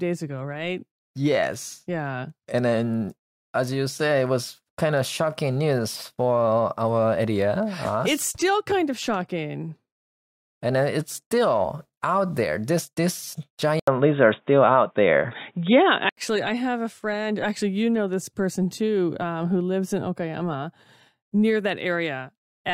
days ago, right? Yes. Yeah. And then, as you say, it was kind of shocking news for our area. Us. It's still kind of shocking. And it's still out there. This this giant lizard still out there. Yeah, actually, I have a friend. Actually, you know this person too, um, who lives in Okayama, near that area.